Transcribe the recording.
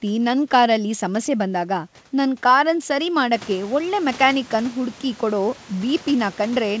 ನನ್ ಕಾರಲ್ಲಿ ಸಮಸ್ಯೆ ಬಂದಾಗ, ನನ್ ಕಾರನ್ ಸರಿ ಮಾಡಕ್ಕೆ ಒಳ್ಳೆ ಮೆಕ್ಯಾನಿಕ್ ಅನ್ ಹುಡ್ಕಿ ಕೊಡೊ ವಿ.ಪಿನ ಕಂಡ್ರೆ